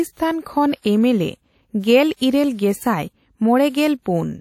ᱯᱟᱠᱤᱥᱛᱟᱱ ᱠᱷᱚᱱ ᱮᱢᱹᱮᱞᱹᱮ ᱜᱮᱞᱤᱨᱟᱹᱞ ᱜᱮᱥᱟᱭ ᱢᱚᱲᱮᱜᱮᱞ ᱯᱩᱱ ᱾